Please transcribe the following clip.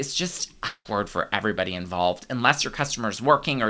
it's just awkward for everybody involved, unless your customer's working or